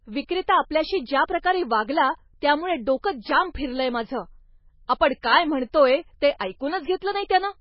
विक्रेता आपल्याशी ज्या प्रकारे वागला त्यामुळे डोकं जाम फिरलंय माझं, आपण काय म्हणतोय ते ऐकूनच घेतलं नाही त्यानं.